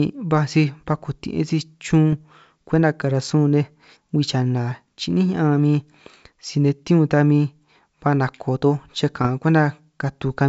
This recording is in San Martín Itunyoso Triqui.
baj si ba kutin' sij chun, kwenta karan sun nej ngwii chana chi'nín ñaan min, si nej tiu ta ba nako toj chej kaan kwenta katu